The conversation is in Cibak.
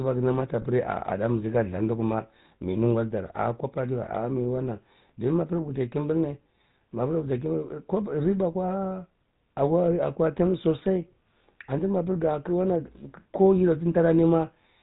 Kibaku nam atapir ah ada mizi ka zlardi kuma minu ayidar ah kopa adiwa ah muwan nan don mapir gwuti kimbil ni mapir wuti kimbil ni riba akwa tini sosai, anti mapir gaka wanan ko yidau tara ni ma